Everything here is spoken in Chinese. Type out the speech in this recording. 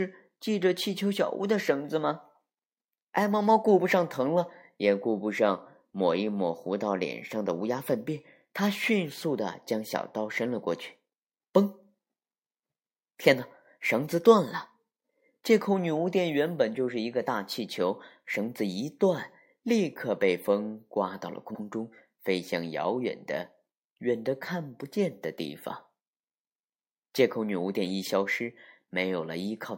是系着气球小屋的绳子吗？爱猫猫顾不上疼了，也顾不上抹一抹糊到脸上的乌鸦粪便，它迅速的将小刀伸了过去。天哪，绳子断了！借口女巫店原本就是一个大气球，绳子一断，立刻被风刮到了空中，飞向遥远的、远的看不见的地方。借口女巫店一消失，没有了依靠